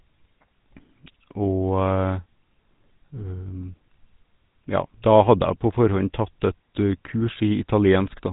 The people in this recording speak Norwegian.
Og, ja, da hadde jeg på forhånd tatt et kurs i italiensk, da.